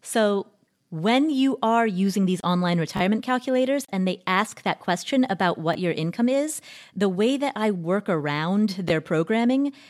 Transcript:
So when you are using these online retirement calculators and they ask that question about what your income is, the way that I work around their programming